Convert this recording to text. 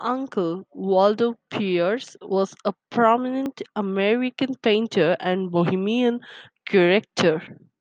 uncle, Waldo Peirce, was a prominent American painter and bohemian character.